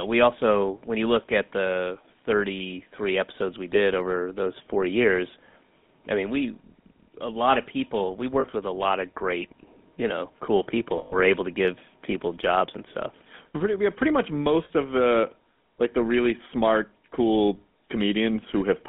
we also, when you look at the 33 episodes we did over those four years, I mean, we a lot of people. We worked with a lot of great, you know, cool people, we're able to give people jobs and stuff. We're pretty, have pretty much most of the like the really smart, cool comedians who have